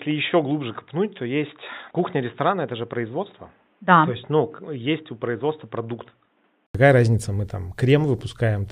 еще глубже копнуть, то есть кухня ресторана, это же производство. Да. То есть, ну, есть у производства продукт. Какая разница, мы там крем выпускаем,